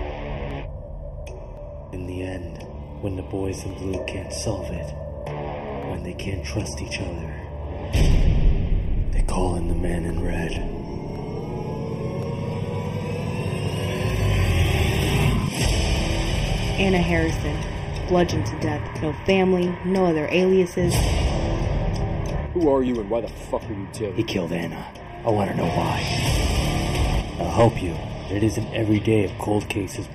In the end, when the boys in blue can't solve it, when they can't trust each other, they call in the man in red. Anna Harrison bludgeoned to death. No family, no other aliases. Who are you and why the fuck are you here? He killed Anna. I want to know why. I'll help you. It isn't every day a cold case is